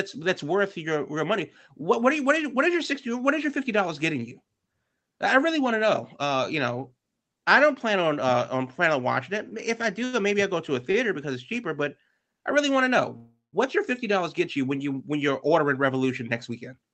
that's that's worth your, your money? What what are you, what is what is your sixty what is your fifty dollars getting you? I really want to know. Uh, you know, I don't plan on uh, on plan on watching it. If I do, maybe I'll go to a theater because it's cheaper. But I really want to know what's your fifty dollars get you when you when you're ordering Revolution next weekend.